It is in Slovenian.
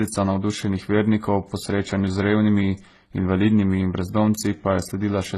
množica navdušenih vernikov, po srečanju z revnimi, invalidnimi in brezdomci pa je sledila